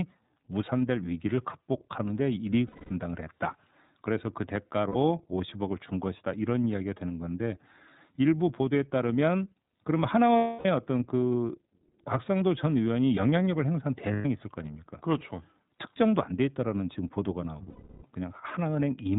무산될 위기를 극복하는데 이익을 담당을 했다. 그래서 그 대가로 50억을 준 것이다. 이런 이야기가 되는 건데 일부 보도에 따르면 그럼 하나은행의 어떤 그 곽상도 전 의원이 영향력을 행사한 대상이 있을 거 아닙니까? 그렇죠. 특정도 안 돼 있다라는 지금 보도가 나오고 그냥 하나은행